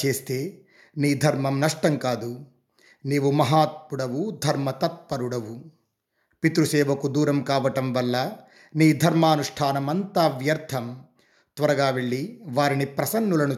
చేస్తే నీ ధర్మం నష్టం కాదు నీవు మహాత్ముడవు ధర్మ తత్పరుడవు పితృసేవకు దూరం కావటం వల్ల నీ ధర్మానుష్ఠానం అంతా వ్యర్థం త్వరగా వెళ్ళి వారిని ప్రసన్నులను